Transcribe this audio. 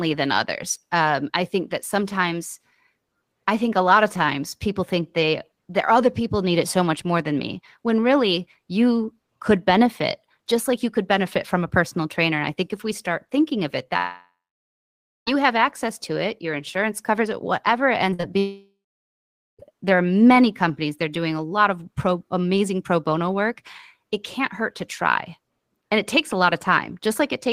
than others. Um, I think that sometimes, I think a lot of times people think they that other people need it so much more than me when really you could benefit just like you could benefit from a personal trainer. And I think if we start thinking of it that you have access to it, your insurance covers it, whatever it ends up there are many companies, they're doing a lot of pro, amazing pro bono work. It can't hurt to try and it takes a lot of time just like it takes